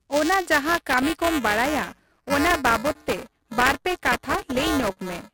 ᱚᱱᱟ ᱡᱟᱦᱟᱸ ᱠᱟ.ᱢᱤ ᱠᱚᱢ ᱵᱟᱲᱟᱭᱟ ᱚᱱᱟ ᱵᱟᱵᱚᱫ ᱛᱮ ᱵᱟᱨᱼᱯᱮ ᱠᱟᱛᱷᱟ ᱞᱟᱹᱭ ᱧᱚᱜᱽ ᱢᱮ ᱾